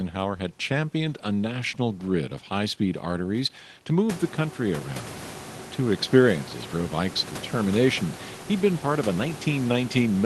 Eisenhower had championed a national grid of high speed arteries to move the country around. Two experiences drove Ike's determination. He'd been part of a 1919